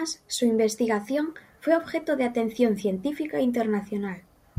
su investigación fue objeto de atención científica internacional.